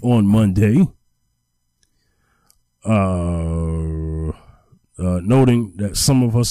on Monday. Uh, uh, noting that some of her